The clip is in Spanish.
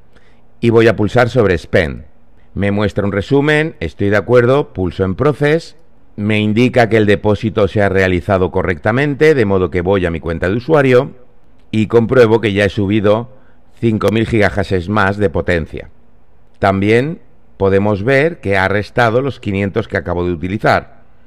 y voy a pulsar sobre Spend. Me muestra un resumen, estoy de acuerdo, pulso en Process, me indica que el depósito se ha realizado correctamente, de modo que voy a mi cuenta de usuario, y compruebo que ya he subido 5000 GHz más de potencia. También podemos ver que ha restado los 500 que acabo de utilizar.